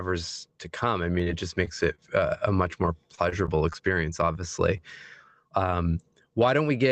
whatever's to come, I mean, it just makes it uh, a much more pleasurable experience. Obviously, um, why don't we